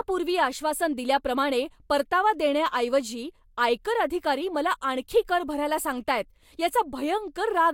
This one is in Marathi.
पूर्वी आश्वासन दिल्याप्रमाणे परतावा देण्याऐवजी आयकर अधिकारी मला आणखी कर भरायला सांगताहेत याचा भयंकर राग